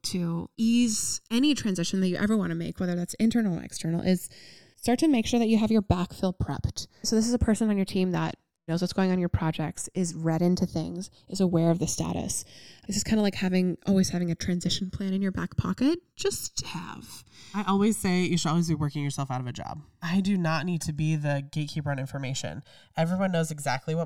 to ease any transition that you ever want to make, whether that's internal or external, is start to make sure that you have your backfill prepped. So this is a person on your team that knows what's going on in your projects, is read into things, is aware of the status. This is kind of like having always having a transition plan in your back pocket. Just have. I always say you should always be working yourself out of a job. I do not need to be the gatekeeper on information. Everyone knows exactly what